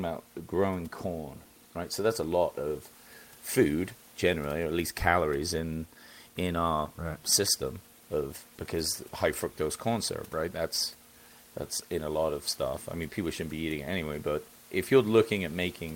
about growing corn, right? So that's a lot of food generally, or at least calories in in our right. system of because high fructose corn syrup, right? That's that's in a lot of stuff. I mean, people shouldn't be eating it anyway, but if you're looking at making